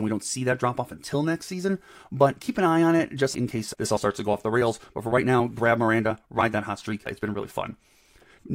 We don't see that drop off until next season, but keep an eye on it just in case this all starts to go off the rails. But for right now, grab Miranda, ride that hot streak. It's been really fun.